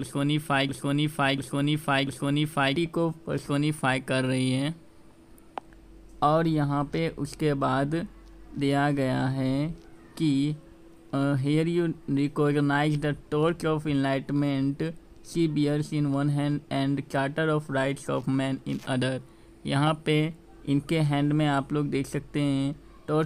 को परसोनीफाई कर रही है और यहाँ पे उसके बाद दिया गया है कि here you recognise the torch of enlightenment she bears in one hand and charter of rights of man in other यहाँ पे इनके हैंड में आप लोग देख सकते हैं टॉर्च